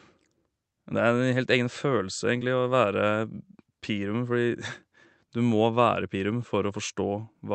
Og det er en helt egen følelse, egentlig, å være Pirum, fordi du må være Pirum for å forstå hva